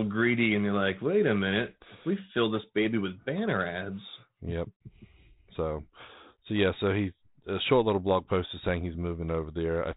greedy and they're like, wait a minute, we fill this baby with banner ads. Yep. So, so yeah, so he's a short little blog post is saying he's moving over there. I